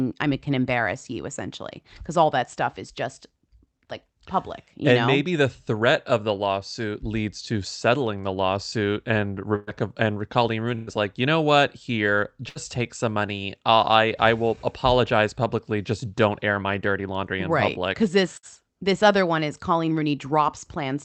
I can embarrass you essentially because all that stuff is just public. and know? maybe the threat of the lawsuit leads to settling the lawsuit. And Rebekah and Coleen Rooney is like, you know what? Here, just take some money. Uh, I I will apologize publicly. Just don't air my dirty laundry in right, public. Because this this other one is Coleen Rooney drops plans